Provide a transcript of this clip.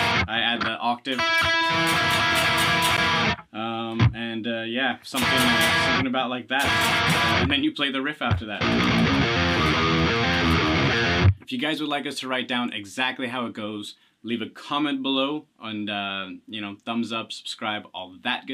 add the octave. Um, and uh, yeah, something, uh, something about like that. And then you play the riff after that. If you guys would like us to write down exactly how it goes, leave a comment below and uh, you know thumbs up subscribe all that